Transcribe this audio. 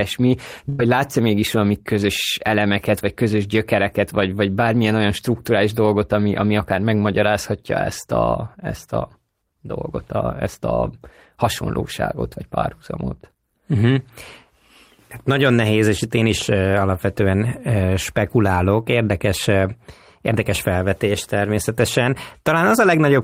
ilyesmi, de hogy látsz-e mégis valami közös elemeket, vagy közös gyökereket, vagy, vagy bármilyen olyan strukturális dolgot, ami, ami akár megmagyarázhatja ezt a, ezt a dolgot, a, ezt a hasonlóságot, vagy párhuzamot? Uh-huh. Nagyon nehéz, és itt én is alapvetően spekulálok. Érdekes Érdekes felvetés természetesen. Talán az a legnagyobb